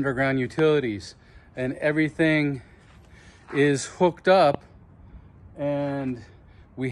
underground utilities. And everything is hooked up and we